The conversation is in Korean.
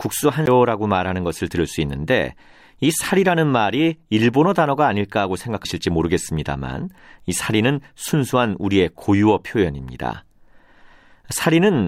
국수 한 주세요라고 말하는 것을 들을 수 있는데 이 살이라는 말이 일본어 단어가 아닐까 하고 생각하시는 계실지 모르겠습니다만 이 살이는 순수한 우리의 고유어 표현입니다. 살이는